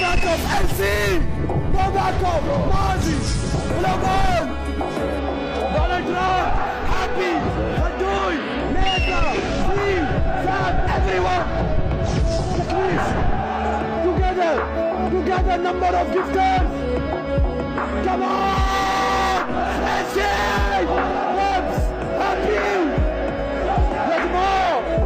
Mazi! No ball! Donald Trump! Happy! Hadouy! Mega! Free! Fab! Everyone! Please! Together! Together, number of gifters! Come on!